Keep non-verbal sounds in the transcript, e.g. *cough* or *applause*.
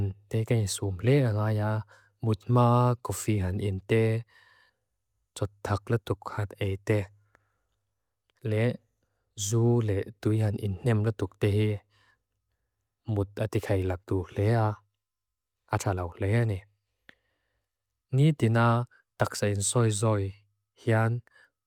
teken som le a ngāya mūt mā kofihan in te. *hesitation* Chotthakla tukhat ei te. *hesitation* Le zu le tuihan in nemla tuk te he. *hesitation* Mūt ati khailak du lea. Atsa laupo lea ne. *hesitation* Ni tinaa taksa in soi zoi. Hian